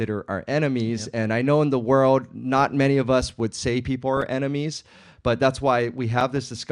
our enemies. Yep. And I know in the world, not many of us would say people are enemies, but that's why we have this discussion